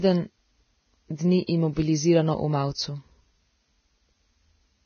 teden dni imobilizirano v mavcu.